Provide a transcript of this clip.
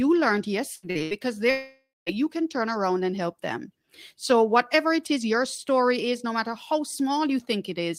you learned yesterday, because they're you can turn around and help them. So, whatever it is your story is, no matter how small you think it is,